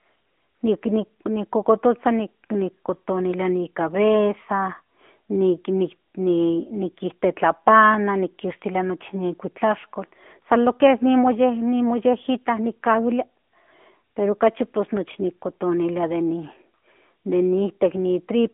nikototoozas nishtilia ni cavesa nikintetlapana nikshtilia nochi ni kuitlashkol san lo que es ni mollejita nikahuia pero kachi pues nochi kinkonolia de ni ijtek ni tripa